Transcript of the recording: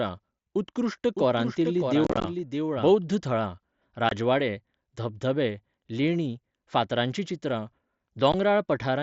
उत्कृश्ट कोरांतिल्लीं देवळां, बौध्द थळां, राजवाडे, धबधबे, लेणीं, फातरांचीं चित्रां, दोंगराळ पठारांनी